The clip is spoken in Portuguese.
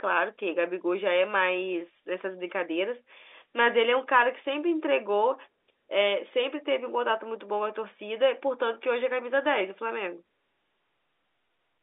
claro que o Gabigol já é mais nessas brincadeiras, mas ele é um cara que sempre entregou, é, sempre teve um contato muito bom com a torcida, e, portanto que hoje é camisa dez do Flamengo.